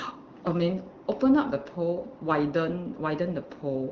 I mean open up the pole widen widen the pole